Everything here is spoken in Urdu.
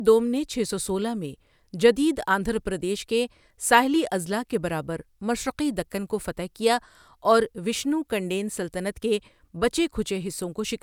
دوم نے چھ سو سولہ میں جدید آندھرا پردیش کے ساحلی اضلاع کے برابر مشرقی دکن کو فتح کیا اور وشنو کنڈین سلطنت کے بچے کھچے حصوں کو